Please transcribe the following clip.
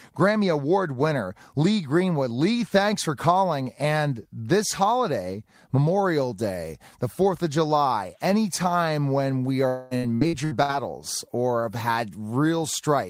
Grammy Award winner Lee Greenwood. Lee, thanks for calling. And this holiday, Memorial Day, the Fourth of July, any time when we are in major battles or have had real strife